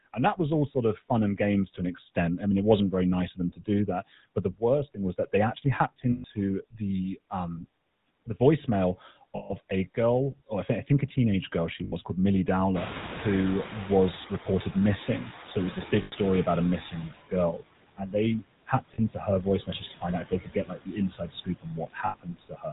And that was all sort of fun and games to an extent. I mean, it wasn't very nice of them to do that. But the worst thing was that they actually hacked into the um, the voicemail of a girl, or I think, I think a teenage girl she was, called Milly Dowler, who was reported missing. So it was this big story about a missing girl. And they hacked into her voice message to find out if they could get like the inside scoop on what happened to her.